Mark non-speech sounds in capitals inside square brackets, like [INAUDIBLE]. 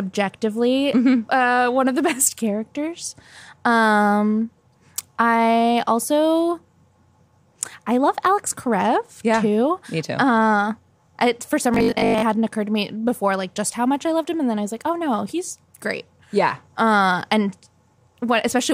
objectively, mm-hmm. uh, one of the [LAUGHS] best characters. Um, I also, I love Alex Karev yeah, too. Me too. Uh, it, for some reason, it hadn't occurred to me before, like just how much I loved him, and then I was like, oh no, he's great. Yeah. Uh, and especially